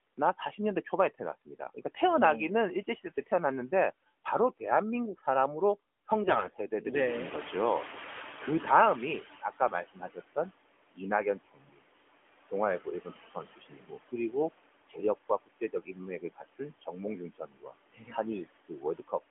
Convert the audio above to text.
나 40년대 초반에 태어났습니다. 그러니까 태어나기는 음. 일제시대 때 태어났는데 바로 대한민국 사람으로 성장한 세대들인 네. 거죠. 그 다음이 아까 말씀하셨던 이낙연 총리, 동아일보 일본 특파원 출신이고 그리고 재력과 국제적 인맥을 갖춘 정몽준 전 의원 네. 한일 그 월드컵